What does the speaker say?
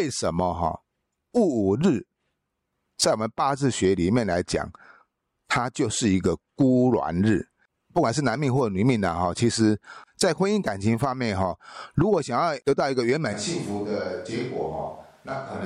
什么哈？戊午日，在我们八字学里面来讲，它就是一个孤鸾日。不管是男命或者女命的哈，其实，在婚姻感情方面，哈，如果想要得到一个圆满幸福的结果，哈，那可能